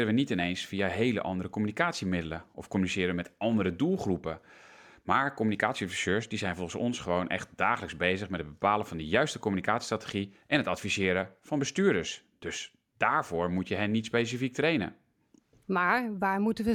we niet ineens via hele andere communicatiemiddelen of communiceren we met andere doelgroepen. Maar communicatieadviseurs die zijn volgens ons gewoon echt dagelijks bezig met het bepalen van de juiste communicatiestrategie en het adviseren van bestuurders. Dus daarvoor moet je hen niet specifiek trainen. Maar waar moeten we